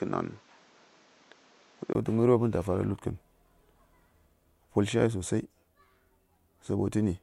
dangnən ta wutu məri wopən ta fara ludkən sabotəni